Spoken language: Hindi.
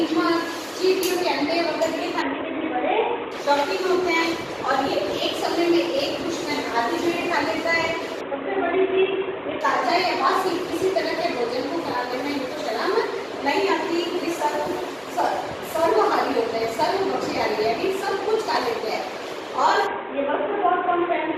चीटियों के अंडे वगैरह खाने के भी बड़े शौकीन होते हैं और ये